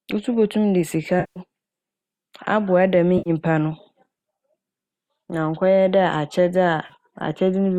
woso botum dze sika aboa dɛm nyimpa no na ɔnnkɔyɛ dɛ akyɛdze a akyɛdze ne bi